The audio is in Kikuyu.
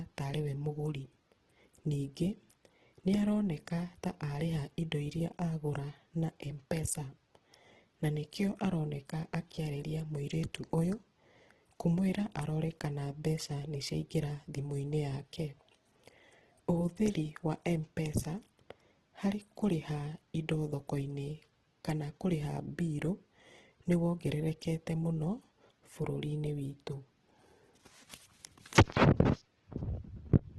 tarĩ we mũgũri. Ningĩ, nĩ aroneka ta arĩha indo iria agũra na mpesa, na nĩkĩo aroneka akĩarĩria mũirĩtu ũyũ, kũmwĩra arore kana mbeca nĩciaingĩra thimũ-inĩ yake. Ũhũthĩri wa M-pesa harĩ kũrĩha indo thoko-inĩ kana kũrĩha birũ, nĩ wongererekete mũno bũrũri-inĩ witũ.